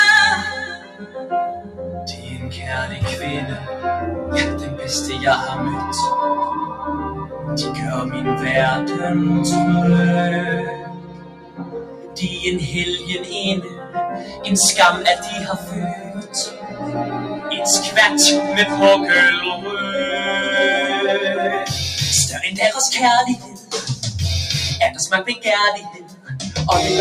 bedste jeg har mødt De gør min verden tryg De er en helgen inde En skam at de har født Et skvat med pukkelrød Større end deres kærlighed Er der smagt begærlighed Og det